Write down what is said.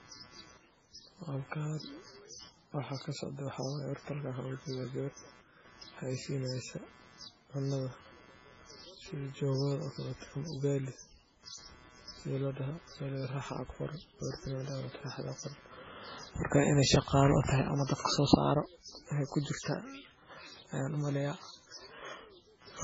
Halkani waxa kasocda wax iibinaya waa goob ganacsi oo lagu iibiyo badeecooyin kala duwan sida raashin, dhar, qalab koronto, alaab guri, iyo agab nololeed oo kale. Dukaamada noocan ah waxay muhiim u yihiin bulshada maadaama ay si joogto ah uga helaan baahiyaha nololeed ee maalinlaha ah. Waxaa jira dukaano yaryar oo xaafadaha ku yaal oo iibiyo alaab